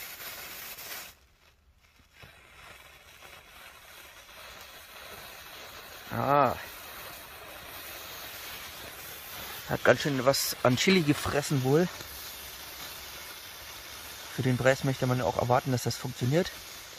Ah. Hat ganz schön was an Chili gefressen wohl. Für den Preis möchte man ja auch erwarten, dass das funktioniert.